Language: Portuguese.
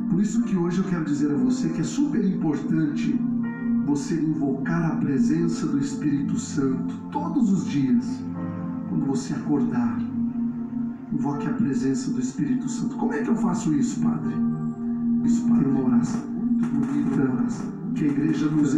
Por isso que hoje eu quero dizer a você que é super importante você invocar a presença do Espírito Santo todos os dias. Quando você acordar, invoque a presença do Espírito Santo. Como é que eu faço isso, Padre? Tem uma oração muito bonita que a igreja nos